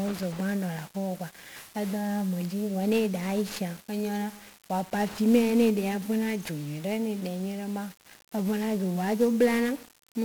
mɔlu zogbɔ̃ ne a nu le aƒe kpɔa, edɔna ameo dzi vɔa ne eɖa Aïcha edɔna. Parfumé ya ne eɖɛa ekpe na dzo nyuiɖe ne ɖɛ nyuiɖe ma, eʋe na dzo vɔa edzo bla na, me